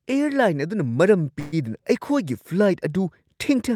airline ꯑꯗꯨꯅ ꯃꯔꯝ ꯄꯤꯗꯅ ꯑꯩꯈꯣꯏꯒꯤ ꯐ꯭ꯂꯥꯏꯠ ꯑꯗꯨ ꯊꯦꯡꯊꯍꯟꯈꯤ